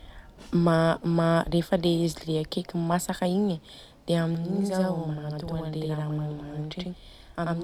ma- ma- rehefa izy akeky masaka igny, amin'igny zaho vô magnatô an'ilay raha magnimagnitra igny. Amin'igny